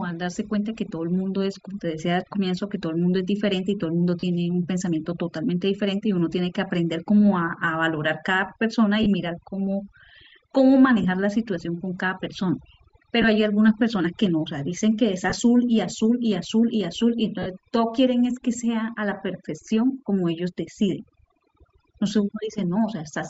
al darse cuenta que todo el mundo es, como te decía al comienzo, que todo el mundo es diferente y todo el mundo tiene un pensamiento totalmente diferente y uno tiene que aprender como a, a valorar cada persona y mirar cómo cómo manejar la situación con cada persona. Pero hay algunas personas que no, o sea, dicen que es azul y azul y azul y azul, y entonces todo quieren es que sea a la perfección como ellos deciden. Entonces uno dice, no, o sea, estás